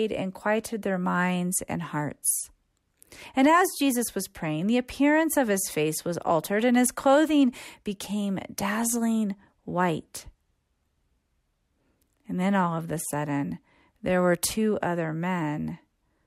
and quieted their minds and hearts. And as Jesus was praying, the appearance of his face was altered and his clothing became dazzling white. And then all of a the sudden, there were two other men